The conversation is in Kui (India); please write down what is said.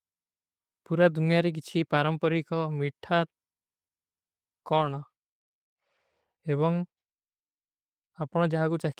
ପୁରା ଦୁନ୍ଯାରେ କିଛୀ ପାରଂପରୀ କା ମିଠା କାରନା ଏବଂଗ ଆପନା ଜହାଗୋ ଚକ୍ଯାଓ